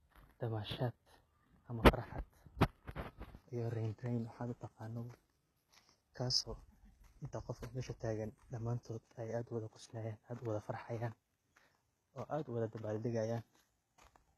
damashad ama farxad iyo reytreyn sidhaa utaqanabo kas oo inta qof mesha wadatagan damantod ay ad uwada qoslayan ad uwada farxayan oo ad uwada dabaldagayan.